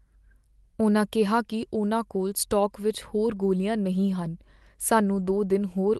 ਉਨ੍ਹਾਂ ਕਿਹਾ ਕੀ ਉਨ੍ਹਾਂ ਕੋਲ ਸਟਾਕ ਵਿੱਚ ਹੋਰ ਗੋਲੀਆਂ ਨਹੀਂ ਹਨ ਸਾਨੂੰ ਦੋ ਦਿਨ ਹੋਰ